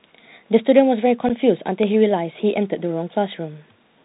the student was very confused until he realised he entered the wrong classroom